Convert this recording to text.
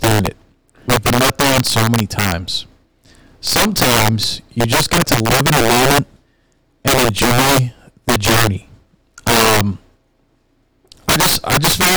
it. We've been let down so many times. Sometimes you just got to live in the moment and enjoy the journey. Um, I just I just found